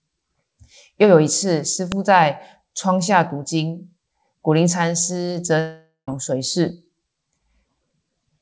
又有一次，师父在窗下读经，古林禅师则旁随侍。